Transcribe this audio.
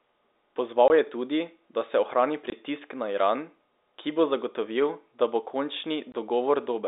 Pozval je tudi, da se ohrani pritisk na Iran, ki bo zagotovil, da bo končni dogovor dober.